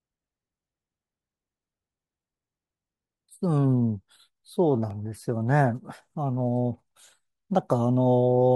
うん、そうなんですよね。あの、なんかあの、